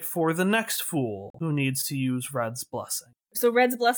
for the next fool who needs to use Red's blessing. So Red's blessing